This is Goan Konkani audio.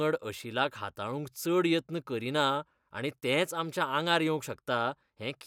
अशिलाक हाताळूंक चड यत्न करिना आनी तेंच आमच्या आंगार येवंक शकता, हें